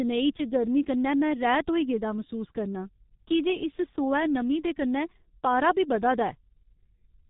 चेन्नई च गर्मी कन्नै में रैह्त होई गेदा मसूस करनां की जे इस सोहै नमी दे कन्नै पारा बी बधा दा ऐ।